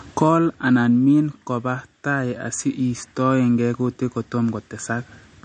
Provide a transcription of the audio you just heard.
Kool/min koba tai asi iistoenge kutik kotomkotesak